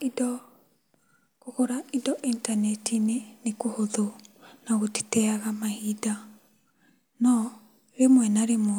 indo, kũgũra indo intaneti-inĩ nĩkũhũthũ nagũtiteaga mahinda. No, rĩmwe na rĩmwe